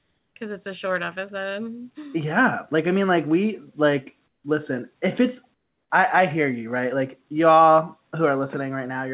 because it's a short episode. Yeah, like I mean, like we like listen. If it's, I I hear you right. Like y'all who are listening right now, you're